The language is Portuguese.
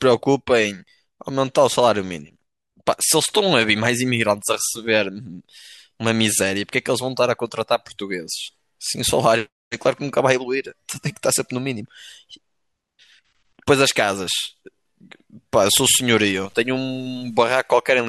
preocupa em aumentar o salário mínimo. Pá, se eles estão a vir mais imigrantes a receber uma miséria, porque é que eles vão estar a contratar portugueses? Sim, o salário, é claro que nunca vai evoluir, tem que estar sempre no mínimo. Depois as casas. Pá, eu sou senhorio, tenho um barraco qualquer em